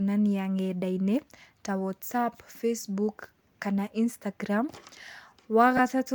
kuoinania ngenda-inĩ ta WhatsApp, Facebook kana Instagram. Wagatatũ